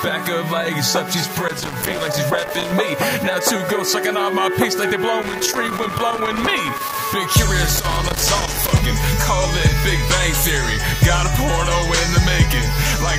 back of legs up. she spreads her V like she's rapping me. Now two girls sucking on my piece like they blowing tree when blowing me. Been curious on us all fucking, call it Big Bang Theory. Got a porno in the making, like